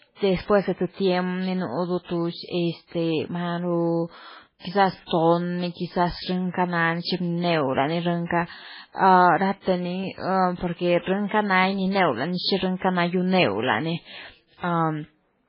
después de th tiempo ni núdu tusy este máru quizás ton ni, quizás breni ca nani bninew lani breni ca, rathe ni, porque breni’ca na gininew lani chi brenica na giunew lani,